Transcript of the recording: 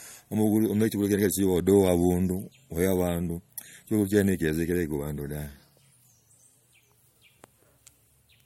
obuoni hibwa sibuli bulahi khubandu tawe.